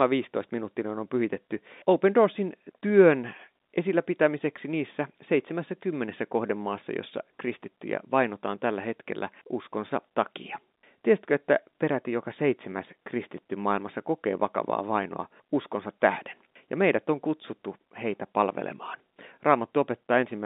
15 minuuttinen on pyhitetty Open Doorsin työn esillä pitämiseksi niissä 70 kohdemaassa, jossa kristittyjä vainotaan tällä hetkellä uskonsa takia. Tiesitkö, että peräti joka seitsemäs kristitty maailmassa kokee vakavaa vainoa uskonsa tähden? Ja meidät on kutsuttu heitä palvelemaan. Raamattu opettaa ensimmäisessä